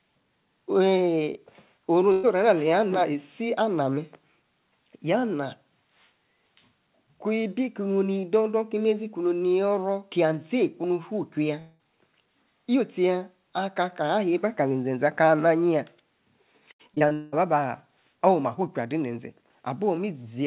eeh, oru, ozo-ru ama, neyi ama isi, amah mer ya nah, ki-bi kuni, ni-do-dor ki mezi ni-yo oru, kia-azea kuru fu-churi, yui tie ya, aka- ka yeba kali zezee aka-amah ayie-yaa, yaza, oh ma, awu-chui adi ze-zee, abo mi, zia